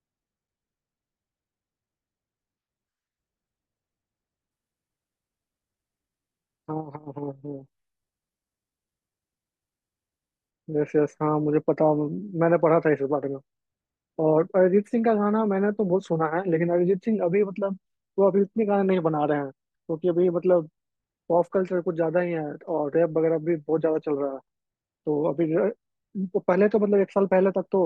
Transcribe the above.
हाँ हाँ हाँ हाँ यस यस हाँ मुझे पता मैंने पढ़ा था इस बारे में और अरिजीत सिंह का गाना मैंने तो बहुत सुना है लेकिन अरिजीत सिंह अभी मतलब वो अभी इतने गाने नहीं बना रहे हैं क्योंकि अभी मतलब पॉप कल्चर कुछ ज़्यादा ही है और रैप वगैरह भी बहुत ज़्यादा चल रहा है तो अभी र- तो पहले तो मतलब एक साल पहले तक तो